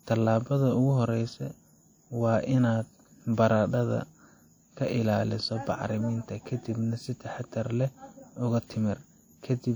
tallaabada ugu horeysa waa in aad baradhada ka ilaaliso bacriminta, kadibna si taxaddar leh uga timir. Ka dib